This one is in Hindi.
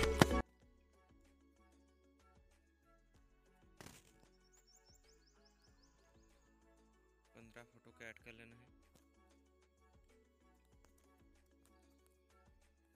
पंद्रह फ़ोटो को ऐड कर लेना है